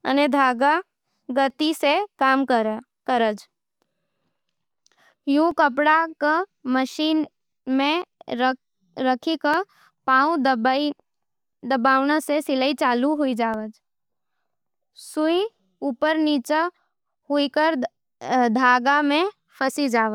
अने धागा गति से काम करै। थू कपड़ा ने मशीन में रख, पाँव दबावन के सिलाई चालू हूई जावाज। सुई ऊपर-नीचे होके धागा में फँस जावज।